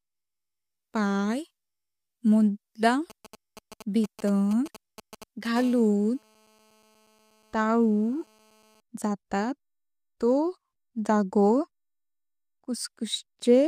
पाय मुद्दाम भीतन घालून तालू जातो तो जागो कुसकुश्चे